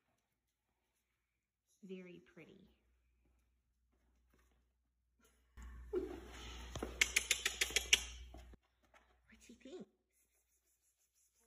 Very pretty. She is.